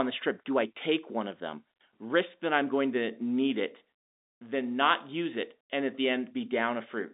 this trip. Do I take one of them? Risk that I'm going to need it, then not use it, and at the end be down a fruit